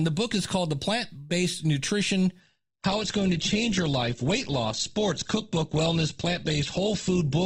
the book is called The Plant Based Nutrition How It's Going to Change Your Life Weight Loss, Sports, Cookbook, Wellness, Plant Based, Whole Food Book